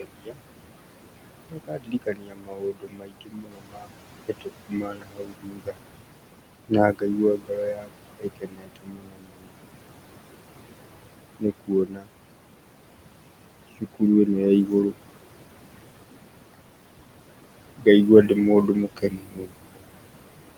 na ĩkandirikania maũndũ maingĩ mũno mahĩtũku na ma nahau thutha na ngaigua ngoro yakwa ĩkenete mũno mũno mũno, nĩ kuona cukuru ĩno ya igũrũ ngaigua ndĩ mũndũ mũkenu mũno mũno mũno.